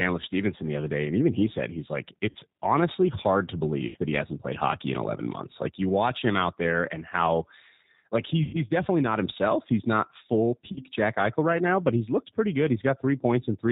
Chandler Stephenson the other day, and even he said he's like, it's honestly hard to believe that he hasn't played hockey in 11 months. Like you watch him out there and how. Like he's he's definitely not himself. He's not full peak Jack Eichel right now, but he's looked pretty good. He's got three points in three